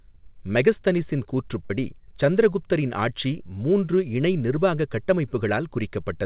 மெகஸ்தனிஸின் கூற்றுப்படி, சந்திரகுப்தரின் ஆட்சி மூன்று இணை நிர்வாக கட்டமைப்புகளால் குறிக்கப்பட்டது.